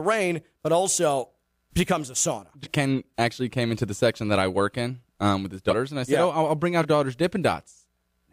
rain, but also becomes a sauna. Jeanette Ken actually came into the section that I work in um, with his daughters, and I said, yeah. "Oh, I'll, bring out daughter's Dippin' Dots."